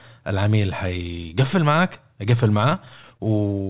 العميل حيقفل معك يقفل معه